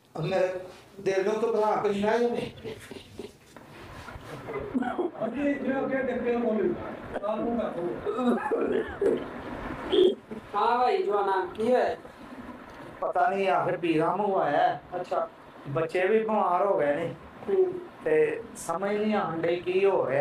अब मेरे देख लो तो भला आपको है या नहीं अभी जो क्या देखते हो बोलो आप को ਹਾਂ ਭਾਈ ਜਵਾਨਾ ਕੀ ਹੈ ਪਤਾ ਨਹੀਂ ਆਖਿਰ ਪੀਗਾਮ ਹੋਇਆ ਅੱਛਾ ਬੱਚੇ ਵੀ ਬਿਮਾਰ ਹੋ ਗਏ ਨੇ ਤੇ ਸਮਝ ਨਹੀਂ ਆਂਡੇ ਕੀ ਹੋ ਰਿਹਾ